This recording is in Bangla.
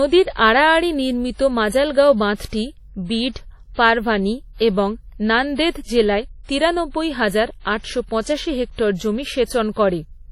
নদীর আড়াআড়ি নির্মিত মাজালগাঁও বাঁধটি বিড, পারভানি এবং নান্দেদ জেলায় তিরানব্বই হাজার, আটশো পঁচাশি হেক্টর জমি সেচন করে।